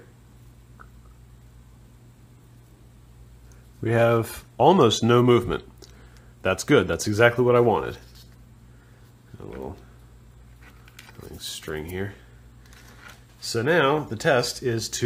we have almost no movement. That's good. That's exactly what I wanted. A little string here. So now the test is